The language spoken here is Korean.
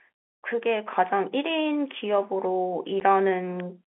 그게 가장 1인 기업으로 일하는